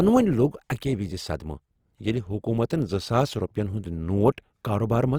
دۄنوٕنۍ لوٚگ اکی وزِ صدمہٕ ییٚلہ حکومتن زٕ ساس رۄپین ہٕندۍ نوٹ کاروبارٕ